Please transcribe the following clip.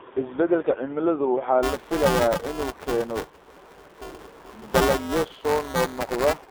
Isbeddelka cimiladu waxa la filayaa in uu keeno dalagyo soo noqnoqda